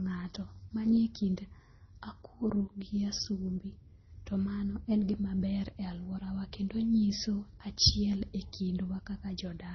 ng'ato mani e kind akuru gi asumbi to mano en gima ber e aluora wa kendo nyiso achiel e kindwa kaka jodak.